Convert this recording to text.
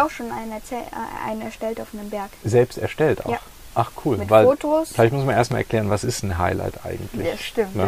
auch schon einen, äh, einen, erstellt auf einem Berg. Selbst erstellt auch. Ja. Ach cool. Mit Fotos. Vielleicht muss man erstmal erklären, was ist ein Highlight eigentlich. Ja, stimmt, ne?